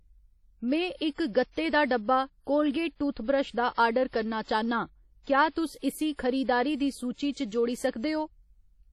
में इक ग'त्ते दा डब्बा कोलगेट टूथब्रश दा आर्डर करना चाह्‌न्नां, क्या तुस इस्सी खरीदारी दी सूची च जोड़ी सकदे ओ ?